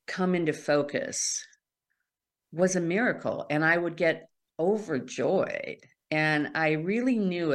come into focus was a miracle and i would get overjoyed and i really knew